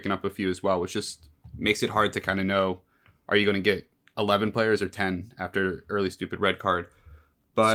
up a few as well, which just makes it hard to kind of know are you going to get 11 players or 10 after early stupid red card but